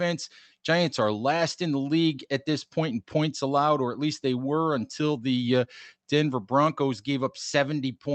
Giants are last in the league at this point in points allowed, or at least they were until the uh, Denver Broncos gave up 70